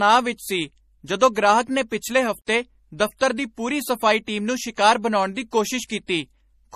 ਤਣਾਅ ਵਿੱਚ ਸੀ ਜਦੋਂ ਗ੍ਰਾਹਕ ਨੇ ਪਿਛਲੇ ਹਫ਼ਤੇ ਦਫ਼ਤਰ ਦੀ ਪੂਰੀ ਸਫ਼ਾਈ ਟੀਮ ਨੂੰ ਸ਼ਿਕਾਰ ਬਣਾਉਣ ਦੀ ਕੋਸ਼ਿਸ਼ ਕੀਤੀ।